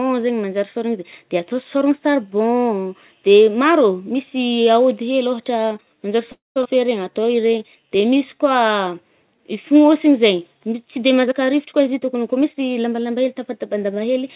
zaigny manjary sôragna zio, de atô sôragna sarbon, de maro ô, misy i, aody hely ôhatra manjary sôragna fery regny atô e regny misy koà, i finosigny zaigny, misy tsy de mazahka a rivotry koà izy, tôkogny koà misy lambalamba hely tapatapadamba hely